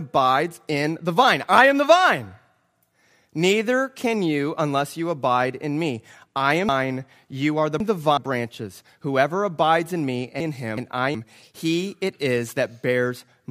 abides in the vine. I am the vine. Neither can you unless you abide in me. I am the vine, you are the branches. Whoever abides in me and I in him, he it is that bears